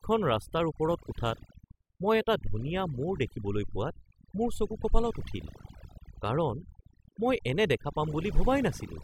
গাড়ীখন ৰাস্তাৰ ওপৰত উঠাত মই এটা ধুনীয়া মূৰ দেখিবলৈ পোৱাত মোৰ চকু কঁপালত উঠিল, কাৰণ মই এনে দেখা পাম বুলি ভবাই নাছিলো।